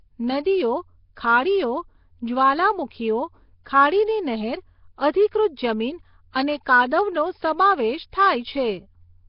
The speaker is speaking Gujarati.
નદીઓ, ખાડીઓ, જ્વાલામુખીઓ, ખાડીની નહેર, અધિકૃત જમીન અને કાદવનો સમાવેશ થાય છે.